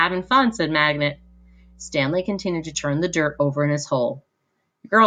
having fun, said Magnet. Stanley continued to turn the dirt over in his hole. Girl